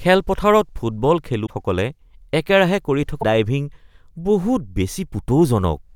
খেলপথাৰত ফুটবল খেলুৱৈসকলে একেৰাহে কৰি থকা ডাইভিং বহুত বেছি পুতৌজনক